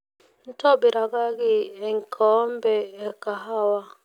ntobirakaki enkombee ekahawa